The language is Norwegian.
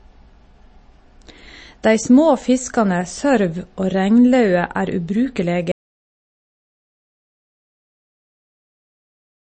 Dei små fiskane sørv og regnlaue er ubrukelege